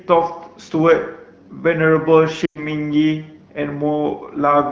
Toft Stewart Venerable Shi Ming Yi and Moulavi